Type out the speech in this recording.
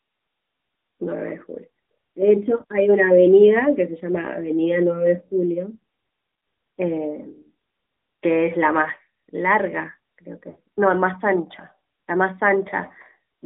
nueve de julio. De hecho, hay una avenida que se llama Avenida nueve de Julio, eh, que es la más larga, creo que No, más ancha, la más ancha